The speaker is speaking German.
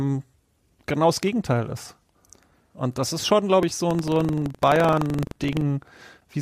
ähm, genau das Gegenteil ist. Und das ist schon, glaube ich, so ein, so ein Bayern-Ding, wie